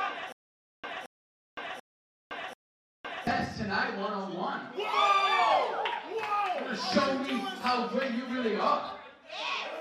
One. Whoa! Whoa! to show me how great you really are.